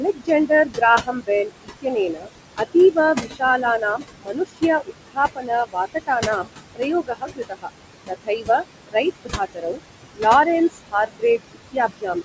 Alexander Graham Bell इत्यनेन अतीव विशालानां मनुष्य उत्थापन वातटानां प्रयोगः कृतः, तथैव रैट् भ्रातरौ, लारेन्स् हार्ग्रेव् इत्याभ्यां